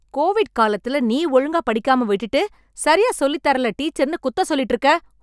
Covid காலத்துல நீ ஒழுங்காப் படிக்காம விட்டுட்டு, சரியா சொல்லித் தரல டீச்சரன்னு குத்தம் சொல்லிட்டுருக்க...